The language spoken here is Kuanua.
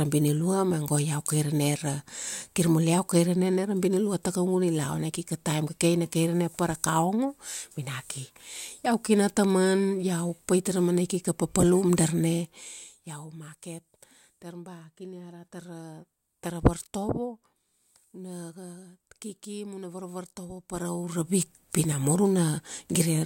binilua, ma go iau kairene ra, kir mule iau kairene na ra binilua ta kaugu nilaun. Aikika taim kake ina kairane ra kaongo, ina ki. Iau ki nataman, iau pait ra mana ikika papalum darna, iau market. Dar ba kini ara tara, tara vartovo, u na kiki ma una varvartovo pa raura week. Pi namur una gire